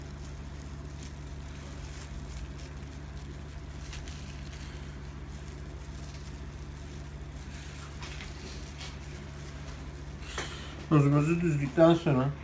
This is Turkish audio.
Tozumuzu düzdükten sonra